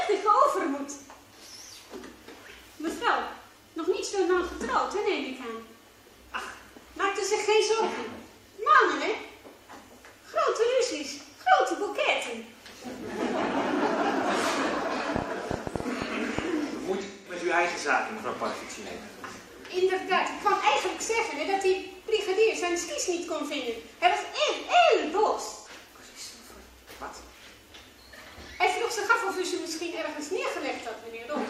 jeugdige overmoed. Mevrouw, nog niet zo lang getrouwd, hè, neem ik aan. Ach, maakt u zich geen zorgen. Mannen, hè? Grote ruzies, grote boeket. met uw eigen zaken, mevrouw Parfitine? Inderdaad, ik kwam eigenlijk zeggen hè, dat die brigadier zijn skis niet kon vinden. Hij was heel, heel boos. Wat? Hij vroeg zich af of u ze misschien ergens neergelegd had, meneer